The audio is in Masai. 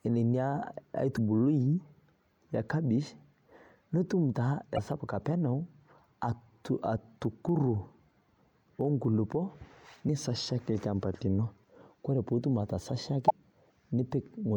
ina aitubului akapish netum na atasapuka penyo atukuto onkulupp nisajer olchamba lino ore patum atasashaki nipik